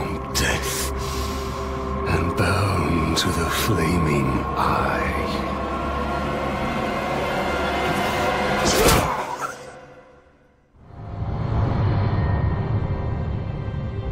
death and bound to the flaming eye.